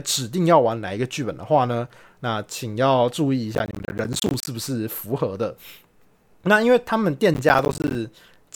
指定要玩哪一个剧本的话呢，那请要注意一下你们的人数是不是符合的。那因为他们店家都是